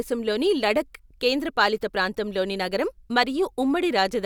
భారతదేశంలోని లడఖ్ కేంద్రపాలిత ప్రాంతంలోని నగరం మరియు ఉమ్మడి రాజధాని.